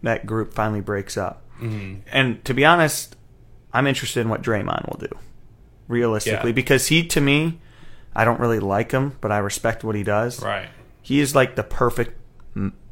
that group finally breaks up. Mm-hmm. And to be honest, I'm interested in what Draymond will do realistically yeah. because he to me, I don't really like him, but I respect what he does. Right. He is like the perfect